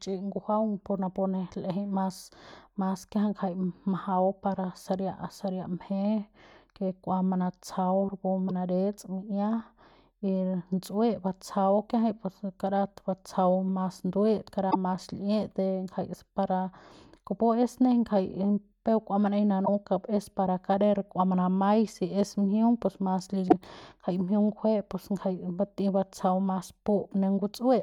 ngujuaung pu napu ne l'ejei mas mas kiajai jai majau par saria saria mje ke kua manatsjau rapu manadets mi'ia y de tsue batsjau kiajai pus karat batsjau mas nduet kara mas l'it de ngjai para kupu es nejei ngjai peuk kua manaei nanu es par kare kua manamai si si es mjiun pus mas li mjiung ngjue pus ngjai batei batsjau mas pup ne nguts'ue.